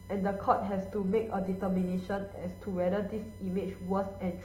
and the court has to make a determination as to whether this image was and